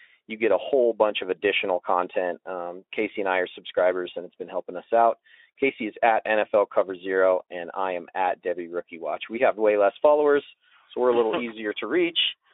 you get a whole bunch of additional content. Um, Casey and I are subscribers, and it's been helping us out. Casey is at NFL Cover Zero, and I am at Devy Rookie Watch. We have way less followers so we're a little easier to reach.